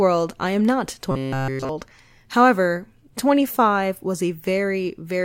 world, I am not 25 years old. However, 25 was a very, very